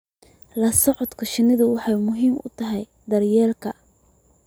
La socodka shinnidu waxay muhiim u tahay daryeelka.